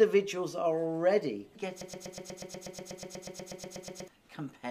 Individuals are already getting compared